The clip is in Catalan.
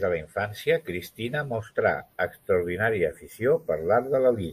de la infància Cristina mostrà extraordinària afició per l'art de la